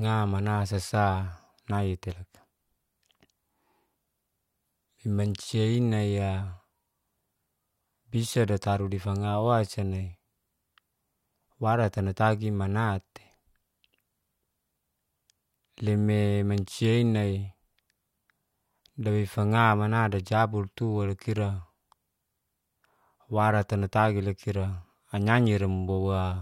manasasa nai tei loka. Mancia'i nai'a bisa dataru difangawa warata natagi mana tei, leime mancia ina 'e dawe fanga mana dajabultu walo ira, warat natagi loka ira anyi-anyira mbowa